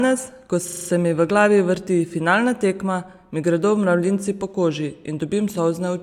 danes, ko se mi v glavi vrti finalna tekma, mi gredo mravljinci po koži in dobim solzne